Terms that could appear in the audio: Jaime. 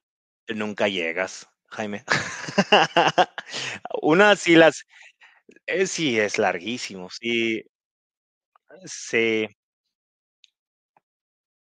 nunca llegas, Jaime. Una sí las eh, sí, es larguísimo, sí, sí.